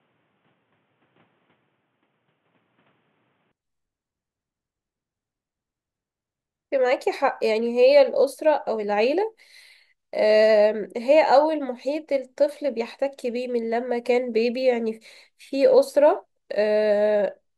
معاكي حق يعني هي الأسرة أو العيلة آم، هي أول محيط الطفل بيحتك بيه من لما كان بيبي يعني في أسرة آه،